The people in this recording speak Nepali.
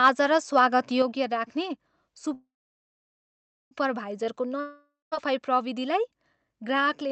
ताजा र स्वागतयोग्य राख्ने सुपरभाइजरको सफाई प्रविधिलाई ग्राहकले